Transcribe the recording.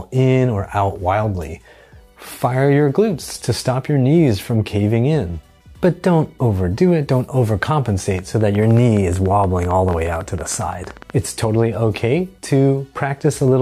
in or out wildly. Fire your glutes to stop your knees from caving in but don't overdo it, don't overcompensate so that your knee is wobbling all the way out to the side. It's totally okay to practice a little